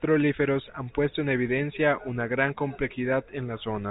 petrolíferos han puesto en evidencia una gran complejidad en la zona.